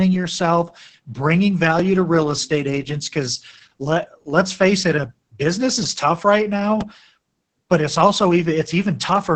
yourself, bringing value to real estate agents. Because let, let's face it, a business is tough right now but it's also even it's even tougher